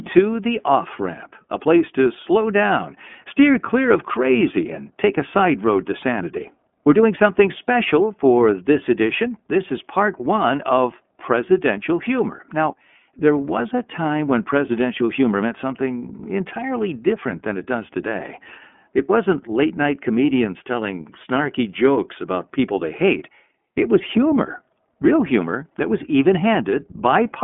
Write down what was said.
to The Off Ramp, a place to slow down, steer clear of crazy, and take a side road to sanity. We're doing something special for this edition. This is part one of Presidential Humor. Now, there was a time when presidential humor meant something entirely different than it does today. It wasn't late night comedians telling snarky jokes about people they hate, it was humor Real humor that was even handed,